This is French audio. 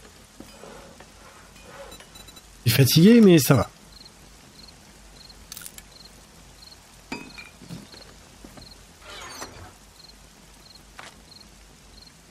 est fatiguée, mais ça va.